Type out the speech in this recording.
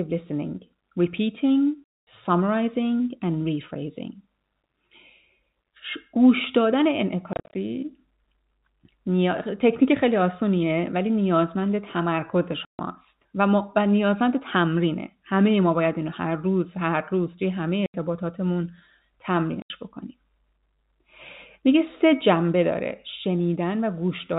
listening repeating summarizing and rephrasing گوش دادن انعکاسی نیا... تکنیک خیلی آسونیه ولی نیازمند تمرکز شماست و, و نیازمند تمرینه همه ما باید اینو هر روز هر روز توی همه ارتباطاتمون تمرینش بکنیم میگه سه جنبه داره شنیدن و گوش